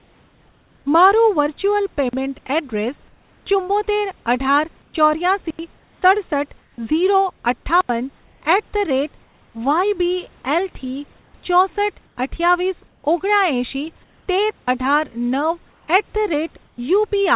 મારું virtual payment address ચુંમોતેર અઢાર ચોર્યાસી સડસઠ ઝીરો અઠ્ઠાવન at the rate Y B એલથી ચોસઠ અઠ્યાવીસ ઓગણા એંસી તેર અઢાર નવ at the rate U P